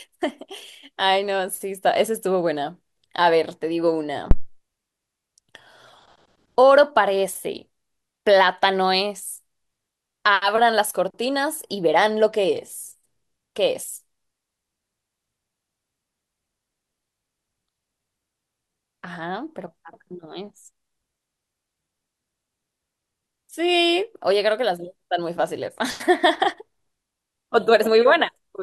Ay, no, sí, está. Esa estuvo buena. A ver, te digo una. Oro parece, plátano es. Abran las cortinas y verán lo que es. ¿Qué es? Ajá, pero plátano es. Sí. Oye, creo que las dos están muy fáciles. O tú eres muy buena.